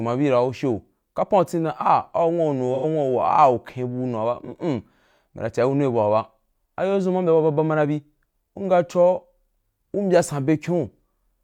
ma na yi bi ra u sho, ka pan tsini ba dan a au nwu wa nwunu nwu wuwa a’a u kyen u wu nu wa ba m m na ciagi bye wa ba, ayo dʒun u ma yi mbya bu wa ba ba mana bi, wa chobaba nai bi u mbyasan be kyon’ u